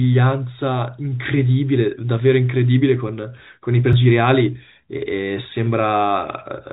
somiglianza incredibile, davvero incredibile con, con i personaggi reali e, e sembra,